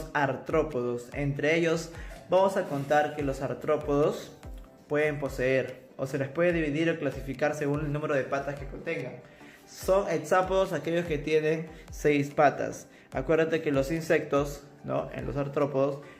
artrópodos. Entre ellos vamos a contar que los artrópodos pueden poseer o se les puede dividir o clasificar según el número de patas que contengan. Son hexápodos aquellos que tienen seis patas. Acuérdate que los insectos, ¿no? En los artrópodos,